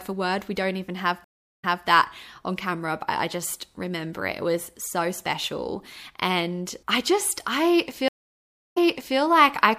for word. We don't even have that on camera, but I just remember it. It was so special. And I just, I feel like I